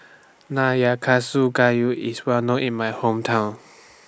Nayakusa Gayu IS Well known in My Hometown